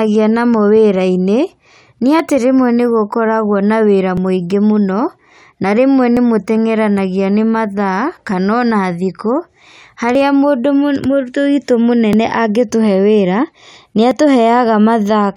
namo wĩrainĩ, nĩatĩ rĩmwe nĩgũkoragwo na wĩra mũingĩ mũno, na rĩmwe nĩmũtengeranagia nĩ mathaa kana ona tikũ, harĩa mũndũ mũ mũ mũndũ witũ mũnene angĩtũhe wĩra, nĩatũheaga mathaa